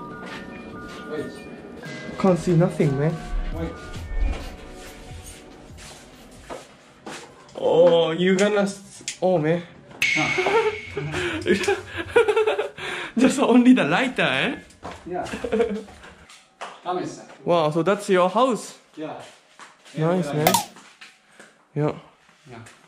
can't see n Just only the lighter, eh? Yeah. wow, so that's your house? Yeah. nice, man. Yeah. Yeah.